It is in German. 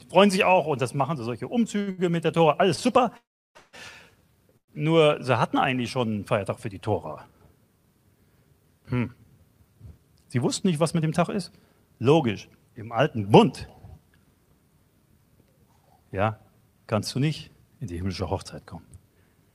freuen sich auch und das machen sie solche Umzüge mit der Tora, alles super. Nur sie hatten eigentlich schon einen Feiertag für die Tora. Hm. Sie wussten nicht, was mit dem Tag ist? Logisch, im alten Bund. Ja, kannst du nicht in die himmlische Hochzeit kommen.